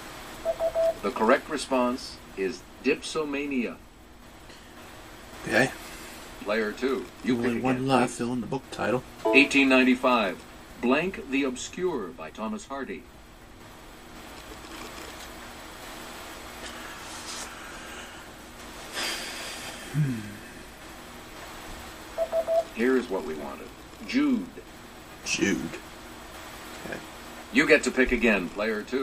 The correct response is dipsomania. Okay. Player two. You only one last Fill in the book title. 1895. Blank the Obscure by Thomas Hardy. Here's what we wanted Jude. Jude. Okay. You get to pick again, player two.